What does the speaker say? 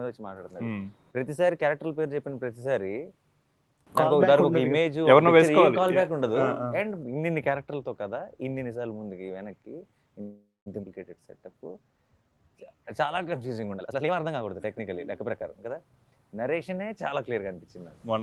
మీద వచ్చి మాట్లాడుతున్నారు ప్రతిసారి క్యారెక్టర్ పేరు చెప్పిన ప్రతిసారి ఒక ఉండదు అండ్ ఇన్నిన్ని క్యారెక్టర్లతో కదా ఇన్ని సార్లు ముందుకి వెనక్కి ఇంత కాంప్లికేటెడ్ సెటప్ చాలా కన్ఫ్యూజింగ్ ఉండాలి అసలు అసలు ఏం అర్థం కాకూడదు టెక్నికలీ లెక్క ప్రకారం కదా నరేషనే చాలా క్లియర్ గా అనిపించింది